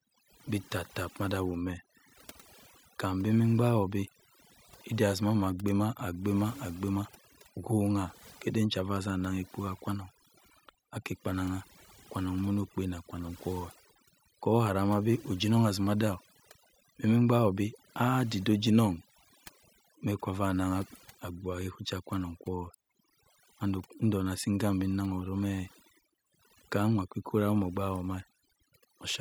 Bi tap-tap mada women. Kam mm-benbe mbaghu bi osi agba-ma-agba-ma-agba-ma. kugha affa ku-ose kwu mmada anangh ekpo se edu cha kwa-nong. ake ekpo ananagh kwa-nong kwo. ku ka samabi ojeonong atima dah mm-benbe mgbaak ku bi. adi-ade ojenong ye kwu ma-naghe abuagh ke asu chi kwa-aong kwu ntong si kam beh enaghu women kwan nwa kwu kora wo-da. ogbaak ho meh